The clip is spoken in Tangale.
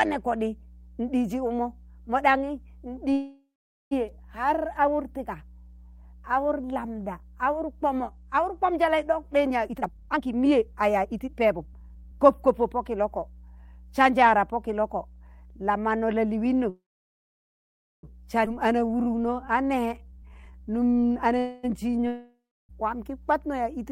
koɗi ndiji ukmo mo ɗaṇyi nɗiye har awạr tiga awur lambɗa, awur kpọmọ, awạr kpọm sali ɗọk de n yaag itidam nki miye a yaaz iti pẹbum kop- kopo pọ kilọkọ, sanjaara pọ kilọkọ, la manọ la liino sanjaara num ana wurugno a nee, num anan sijno waam ki kwatnọ yaaz itida